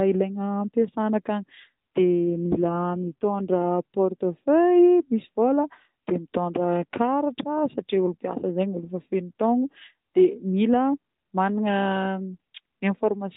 raha ilena ampesana akagny, de mila mitôndra porte feuille misy vôla, de mitondra karatra satria ôlo mpiasa zany ôlo efa feno taogno, de mila managna information